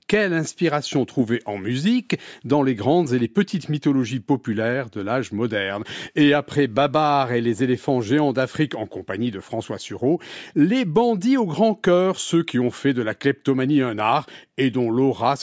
quelle inspiration trouvée en musique dans les grandes et les petites mythologies populaires de l'âge moderne. Et après Babar et les éléphants géants d'Afrique en compagnie de François Sureau, les bandits au grand cœur, ceux qui ont fait de la kleptomanie un art et dont l'aura